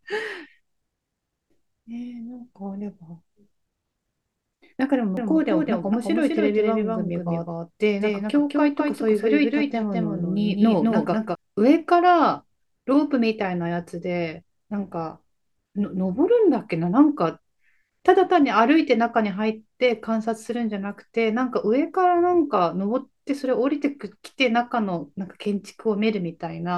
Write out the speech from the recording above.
ねえ、なんかあれば。なんかでも向こうでもなんか面白いテレビ番組があって、なんか教会とかそういう古い建物にのなんか上からロープみたいなやつでなんかの登るんだっけな、なんかただ単に歩いて中に入って観察するんじゃなくて、なんか上からなんか登ってそれ降りてきて中のなんか建築を見るみたい